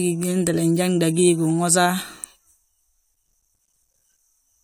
gí njan giwentele gdagí giwosa,